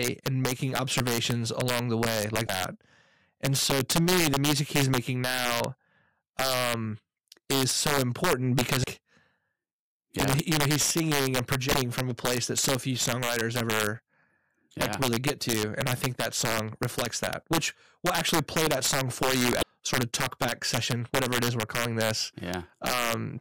and making observations along the way like that. And so to me, the music he's making now um, is so important because like, yeah. you, know, you know, he's singing and projecting from a place that so few songwriters ever like yeah. really get to you. And I think that song reflects that, which we'll actually play that song for you at sort of talk back session, whatever it is we're calling this. Yeah. Um,